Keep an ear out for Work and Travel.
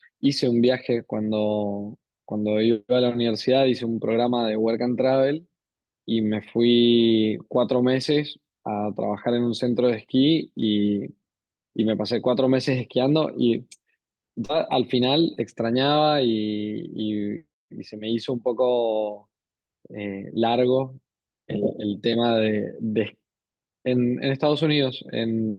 hice un viaje cuando, cuando iba a la universidad, hice un programa de Work and Travel y me fui cuatro meses a trabajar en un centro de esquí y, y me pasé cuatro meses esquiando y ya al final extrañaba y, y y se me hizo un poco eh, largo el, el tema de, de- en, en Estados Unidos, en-